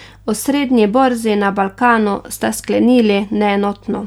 Osrednji borzi na Balkanu sta sklenili neenotno.